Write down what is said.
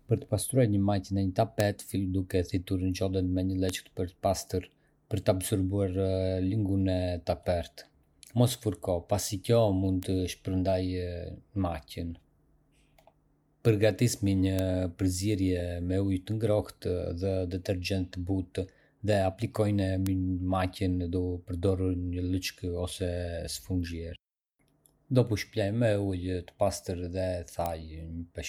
Për të pastruar një makj në një tappet, fillo duke thithur njollën me një leckë të pastër për të absorbuar lëngun e tepërt. Mos fërko, pasi kjo mund të shpërndajë njollën. Përgatisni një përzierje me ujë të ngrohtë dhe detergjent të butë dhe aplikojeni mbi njollën duke përdorur një leckë ose sfungjer dopu shpëlaj me ujë të pastër dhe thaj me një